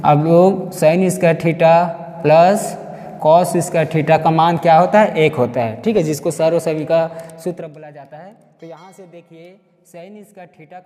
आप लोग sine square theta plus cos square theta का मान क्या होता है एक होता है ठीक है जिसको सरो सभी का सूत्र बोला जाता है तो यहाँ से देखिए साइन स्क्वायर ठीठा